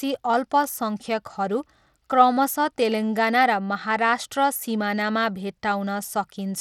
अल्पसङ्ख्यकहरू क्रमशः तेलङ्गाना र महाराष्ट्र सिमानामा भेट्टाउन सकिन्छ।